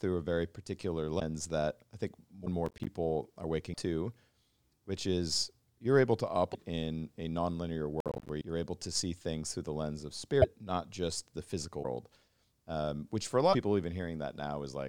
through a very particular lens that I think more and more people are waking to, which is you're able to operate in a nonlinear world where you're able to see things through the lens of spirit, not just the physical world um, which for a lot people, even hearing that now is like,